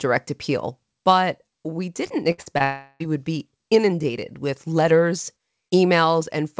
Direct Appeal, but we didn't expect we would be inundated with letters, emails, and